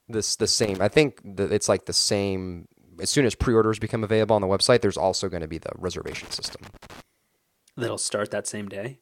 This the same. I think that it's like the same. As soon as pre-orders become available on the website, there's also going to be the reservation system that'll start that same day.